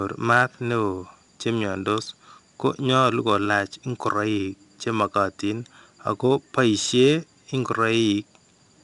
ny'or maat ne oo che mnyandos ko nyalukolach ing'oroik che makatin ako boisie ng'oroik